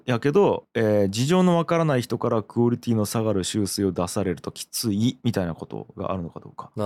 やけど、えー、事情のわからない人からクオリティの下がる修正を出されるときついみたいなことがあるのかどうか。な